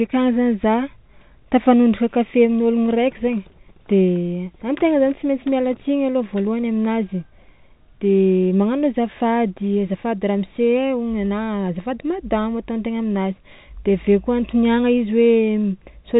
akagny zany za tafanondraka kafe amin'ôlogno raiky zainy de an-tegna zany tsy maintsy miala tsiny alôha voalohany aminazy de magnano azafady ramose hogna na azafady madamo ataon-tegna aminazy de avy eo koa antoniagna izy hoe sao